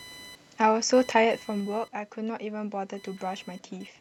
I was so tired from work I could not even bother to brush my teeth